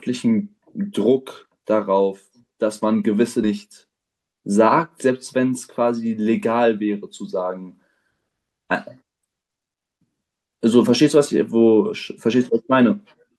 Druck darauf, dass man gewisse nicht sagt, selbst wenn es quasi legal wäre zu sagen. Also, verstehst du, was ich, wo, verstehst du, was ich meine?